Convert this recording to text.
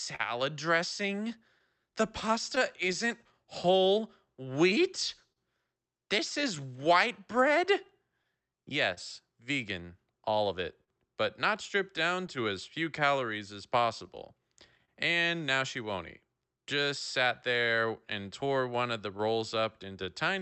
salad dressing. The pasta isn't whole wheat. This is white bread? Yes, vegan, all of it, but not stripped down to as few calories as possible. And now she won't eat just sat there and tore one of the rolls up into tiny